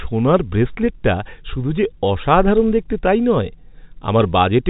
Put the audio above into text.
সোনার ব্রেসলেটটা শুধু যে অসাধারণ দেখতে তাই নয় আমার বাজেটেও